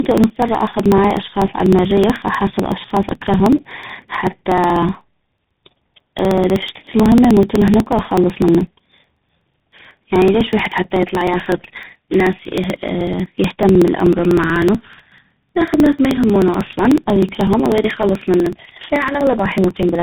كنتو مضطرة اخذ معاي اشخاص عل مريخ غاح اخذ اشخاص اكرهم حتى اذا فشلت المهمة يموتون هنوك واخلص منم يعني ليش ويحد حتى يطلع ياخذ ناس يهتم لامرم معانو ياخذ ناس كا يهمونو اصلاً او يكرهم او يغيد يخلص منم لان عل اغلب غاح يموتون